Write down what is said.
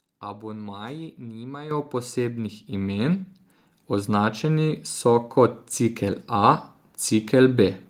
Abonmaji nimajo posebnih imen, označeni so kot Cikel A, Cikel B...